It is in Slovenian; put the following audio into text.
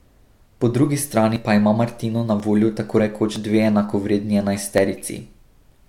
Po drugi strani pa ima Martino na voljo tako rekoč dve enakovredni enajsterici.